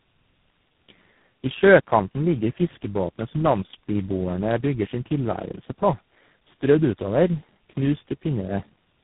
I sjøkanten ligger fiskebåtene som landsbyboerne bygger sin tilværelse på, strødd utover , knust til pinneved.